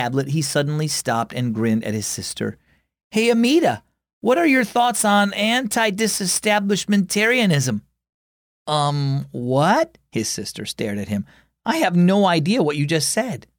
tablet, he suddenly stopped and grinned at his sister. Hey, Amita, what are your thoughts on anti disestablishmentarianism? Um, what? His sister stared at him. I have no idea what you just said.